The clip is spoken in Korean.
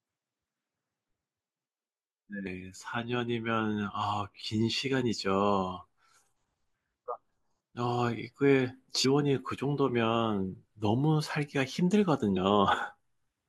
네, 4년이면, 아, 긴 시간이죠. 아, 이게 지원이 그 정도면 너무 살기가 힘들거든요.